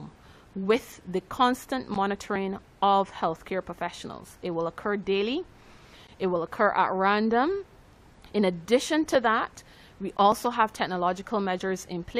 with the constant monitoring of healthcare professionals. It will occur daily, it will occur at random. In addition to that, we also have technological measures in